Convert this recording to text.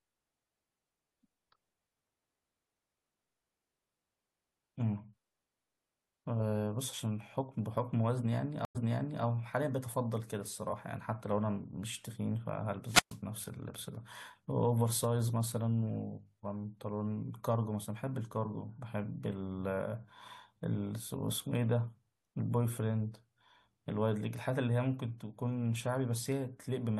أمم. آه، بص عشان حكم بحكم وزني يعني أو حاليا بتفضل كده الصراحة يعني حتى لو أنا مش تخين فهلبس نفس اللبس ده أوفر سايز مثلا وبنطلون كارجو مثلا بحب الكارجو بحب ال ال- اسمه إيه ده البوي فريند الوايد ليج الحاجات اللي هي ممكن تكون شعبي بس هي تليق